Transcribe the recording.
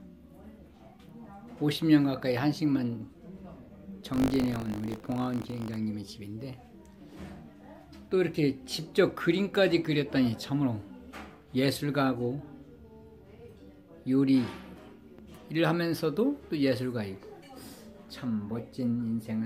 50년 가까이 한식만 정진해온 우리 봉하원 기행장님의 집인데 또 이렇게 직접 그림까지 그렸다니 참으로 예술가고 요리 일을 하면서도 또 예술가이고 참 멋진 인생을